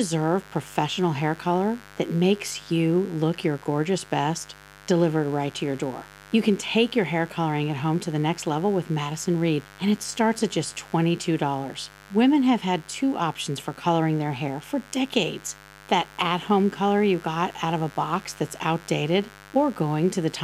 deserve professional hair color that makes you look your gorgeous best delivered right to your door. You can take your hair coloring at home to the next level with Madison Reed, and it starts at just $22. Women have had two options for coloring their hair for decades that at home color you got out of a box that's outdated, or going to the